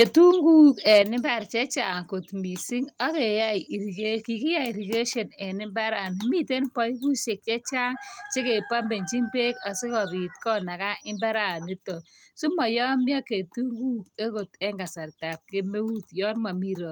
ketunguuk en imbar chechang kot mising , ak kai kikiyai irrigation en imbar akomitei paipushek che chang cheke pumbonchin bek sikobit konaga imbaranitok simayomio ketunguuk eng kasartab kemeut, akot yon momi